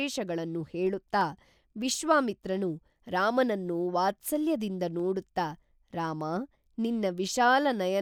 ವಿಶೇಷಗಳನ್ನು ಹೇಳುತ್ತಾ ವಿಶ್ವಾಮಿತ್ರನು ರಾಮನನ್ನು ವಾತ್ಸಲ್ಯದಿಂದ ನೋಡುತ್ತ ರಾಮಾ ನಿನ್ನ ವಿಶಾಲ